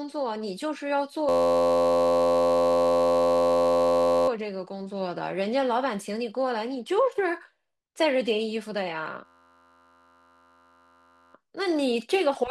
作，你就是要做这个工作的，人家老板请你过来，你就是在这叠衣服的呀。那你这个活